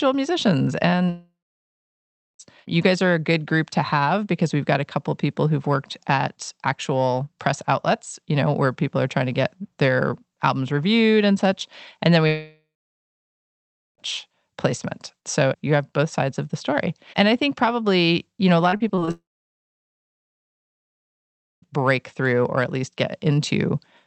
musicians and You guys are a good group to have because we've got a couple people who've worked at actual press outlets, you know, where people are trying to get their albums reviewed and such. And then we such placement. So you have both sides of the story. And I think probably, you know, a lot of people who listen break through or at least get into